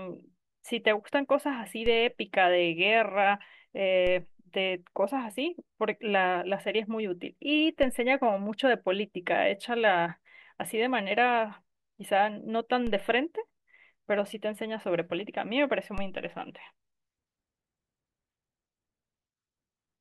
si te gustan cosas así de épica, de guerra, eh, de cosas así, porque la, la serie es muy útil. Y te enseña como mucho de política, échala así de manera Quizá no tan de frente, pero sí te enseña sobre política. A mí me pareció muy interesante.